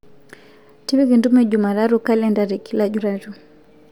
tipika entumo e jumatatu kalenda te kila jumatatu